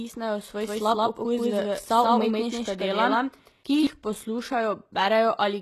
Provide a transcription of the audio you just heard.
vtisnejo svoj slab okus v vsa umetniška dela, ki jih poslušajo, berejo ali